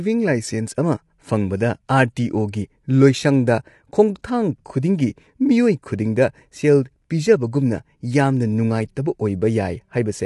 licence ꯑꯃ ꯐꯪꯕꯗ ꯑꯥꯔ.ꯇꯤ.ꯑꯣ.ꯒꯤ ꯂꯣꯏꯁꯪꯗ ꯈꯣꯡꯊꯥꯡ ꯈꯨꯗꯤꯡꯒꯤ ꯃꯤꯑꯣꯏ ꯈꯨꯗꯤꯡꯗ ꯁꯦꯜ ꯄꯤꯖꯕꯒꯨꯝꯅ ꯌꯥꯝꯅ ꯅꯨꯡꯉꯥꯏꯇꯕ ꯑꯣꯏꯕ ꯌꯥꯏ ꯍꯥꯏꯕꯁꯦ